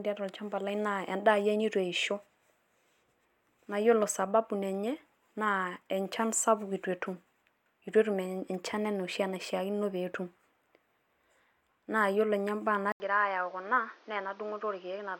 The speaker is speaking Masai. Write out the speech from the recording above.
tiatua olchamba lai naa endaa ai neitu eisho. Naa yiolo sababu enye naa enchan sapuk eitu etum. Eitu etum enchan enaa oshi enashiakino pee etum, naa yiolo ninye imbaa naagira ayau kuna naa ena dung`oto oo irkiek.